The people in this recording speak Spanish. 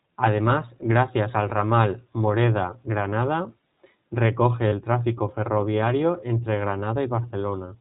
Además, gracias al ramal Moreda-Granada recoge el tráfico ferroviario entre Granada y Barcelona.